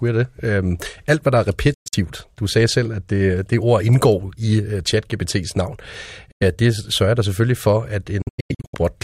skulle jeg det? Øhm, alt, hvad der er repetitivt, du sagde selv, at det, det ord indgår i øh, ChatGPT's navn, øh, det sørger der selvfølgelig for, at en AI-robot